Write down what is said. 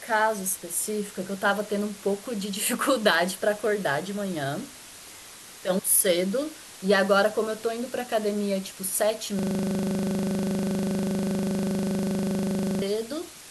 caso específico, é que eu tava tendo um pouco de dificuldade para acordar de manhã, tão cedo, e agora, como eu tô indo pra academia tipo sete e cedo